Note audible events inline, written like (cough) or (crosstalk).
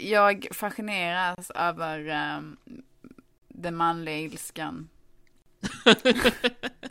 jag fascineras över eh, den manliga ilskan. (laughs)